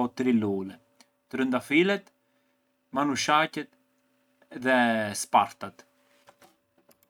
po tri lule: trëndafilet, manushaqet e spartat.